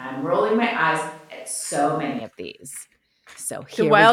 I'm rolling my eyes at so many of these. So here the